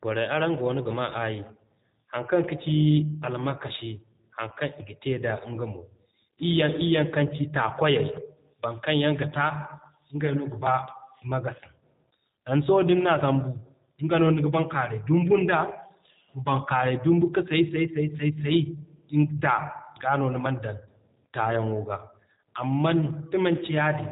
borey araŋ goono ga maa aayi. Haŋ kaŋ kaci Almakashi, haŋ kaŋ i ga te da nga mo ii yaŋ ii yaŋ kaŋ ci Taa kwayey, baŋ kaŋ yaŋ ga taa ngey no ga ba magasi don sohõ din na sambu, nga no niga bankaaray dumbun da ma bankaaray dumbu ka say say say say say din taa. Gaa no niman dan taayaŋo ga. Amman da manci yaadin,